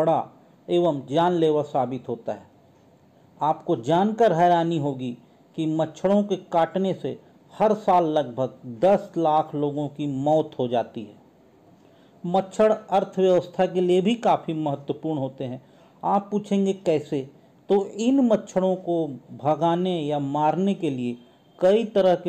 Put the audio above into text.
बड़ा एवं जानलेवा साबित होता है आपको जानकर हैरानी होगी कि मच्छरों के काटने से हर साल लगभग 10 लाख लोगों की मौत हो जाती है मच्छर अर्थव्यवस्था के लिए भी काफ़ी महत्वपूर्ण होते हैं आप पूछेंगे कैसे तो इन मच्छरों को भगाने या मारने के लिए कई तरह के